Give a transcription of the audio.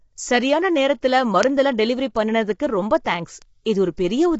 சரியான நேரத்துல மருந்தெல்லாம் டெலிவரி பண்ணுனதுக்கு ரொம்ப தேங்க்ஸ். இது ஒரு பெரிய